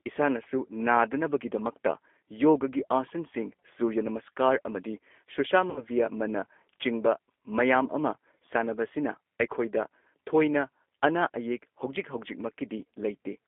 ꯏꯁꯥꯅꯁꯨ ꯅꯥꯗꯅꯕꯒꯤꯗꯃꯛꯇ ꯌꯣꯒꯒꯤ ꯑꯥꯁꯟꯁꯤꯡ ꯁꯨꯔꯌꯅꯃꯁꯀꯥꯔ ꯑꯃꯗꯤ ꯁꯨꯁꯃꯚꯤꯌꯥꯃꯅꯆꯤꯡꯕ ꯃꯌꯥꯝ ꯑꯃ ꯁꯥꯟꯅꯕꯁꯤꯅ ꯑꯩꯈꯣꯏꯗ ꯊꯣꯏꯅ ꯑꯅꯥ ꯑꯌꯦꯛ ꯍꯧꯖꯤꯛ ꯍꯧꯖꯤꯛꯃꯛꯀꯤꯗꯤ ꯂꯩꯇꯦ